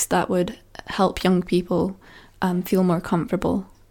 that would help young people um, feel more comfortable.